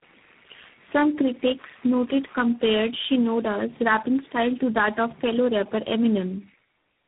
Some critics noted compared Shinoda's rapping style to that of fellow rapper Eminem.